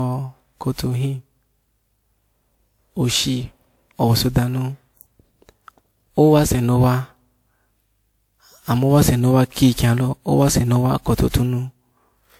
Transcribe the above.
koka tuhim oshi owuso danu owase nowa amo wa se nowa kiyi lilalo lowas se nowo ko to tu him